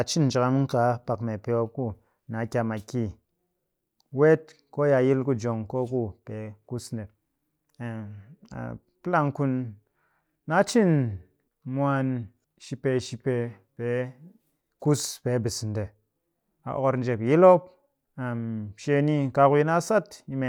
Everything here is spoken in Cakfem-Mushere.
a cin njakam kaa pak mee pee mop ku naa kyam a ki. Weet koo yi a yil ku jong koo ku pee kus nde. a plang kun. Naa cin mwaan shipee shipee pee kus pee bise nde. A okor njep yil mop. shee ni, kaaku yi naa sat yi mee